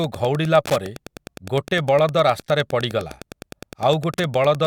ଘଉଡ଼ିଲା ପରେ ଗୋଟେ ବଳଦ ରାସ୍ତାରେ ପଡ଼ିଗଲା ଆଉ ଗୋଟେ ବଳଦ